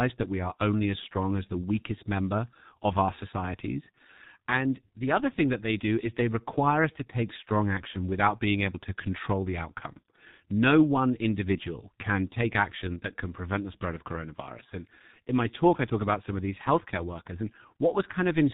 that we are only as strong as the weakest member of our societies. And the other thing that they do is they require us to take strong action without being able to control the outcome. No one individual can take action that can prevent the spread of coronavirus. And in my talk, I talk about some of these healthcare workers. And what was kind of